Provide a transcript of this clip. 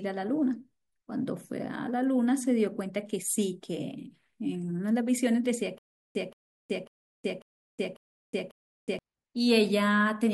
a la Luna. Cuando fue a la Luna se dio cuenta que sí, que en una de las visiones decía y ella tenía